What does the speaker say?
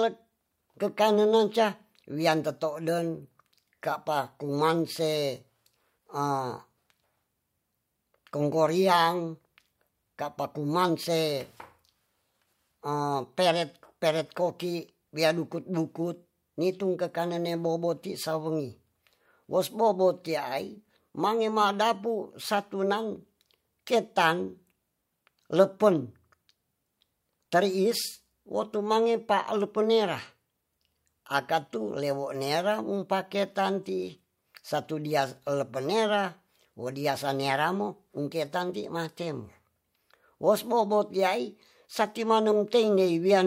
kekanenca wiantato'den ka' pakumanse kongkoriang ka'pa kumangse peret peret koki wiadukut dukut nitung kekanen neaboboti sawengi wosbobot tiai mangemadapu satunang ketan lepen tariis wo tumange pa lapenera akatung lewo' nera wungpaketan ti satu dias lapenera wo dias sanearamo engke tanti matemu wos bobot diai sati manung teinde